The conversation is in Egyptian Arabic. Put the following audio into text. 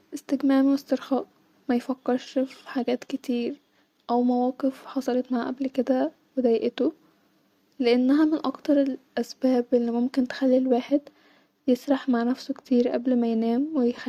استجممام واسترخاء-ميفكرش في حاجات كتير-او مواقف حصلت معاه قبل كده و دايقتو-لانها من اكتر الاسبباب الي ممكن تخلي الواحد-يسرح مع نفسو كتير قبل ما ينام